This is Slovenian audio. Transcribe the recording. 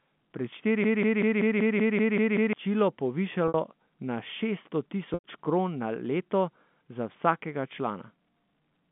Pred štirimi plačilo povišalo na šeststo tisoč kron na leto za vsakega člana.